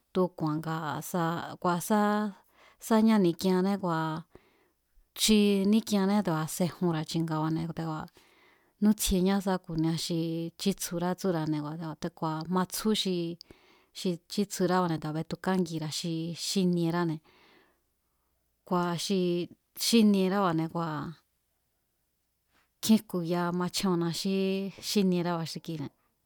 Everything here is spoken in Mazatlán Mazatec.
tu̱úku̱a̱n ngaa sá kua̱ sá, sá ñá ni̱k'ienñané kua̱ xi ník'ieanné te̱ku̱a̱ sejunra̱ chi̱nga̱ba̱ne̱ te̱ku̱a̱ nútjieñá sá ku̱nia xí chítsjurá tsúra̱ne̱ kua̱ te̱ku̱a̱ matsjú xi, xi chítsjurába̱ne̱ te̱ku̱a̱ betukángira̱ xi xínieráne̱. Kua̱ xi xínierába̱ne̱ kua̱ nkjín jku̱ya machjóo̱nna xí xínierába̱ xi kine̱.